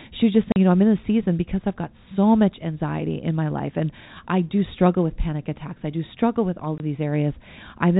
she was just saying, you know, I'm in this season because I've got so much anxiety in my life and I do struggle with panic attacks. I do struggle with all of these areas. I'm in